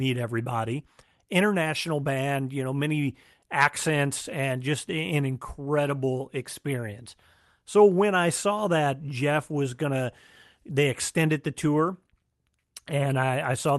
meet everybody. International band, you know, many accents, and just an incredible experience. So when I saw that Geoff was gonna, they extended the tour and I, I saw